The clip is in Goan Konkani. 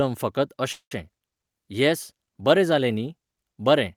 फकत अशें. यॅस, बरें जालें न्ही? बरें,